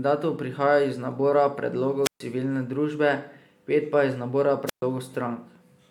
kandidatov prihaja iz nabora predlogov civilne družbe, pet pa iz nabora predlogov strank.